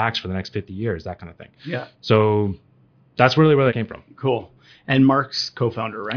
backs for the next 50 years, that kind of thing. Yeah. So that's really where that came from. Cool. And Mark's co-founder, right?